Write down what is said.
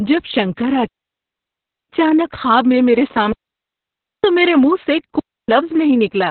جب شنکراچاریہ اچانک خواب میں میرے سامنے تو میرے منھ سے لفظ نہیں نکلا۔